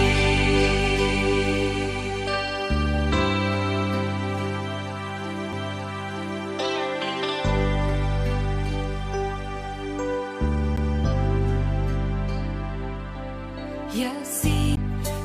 Y así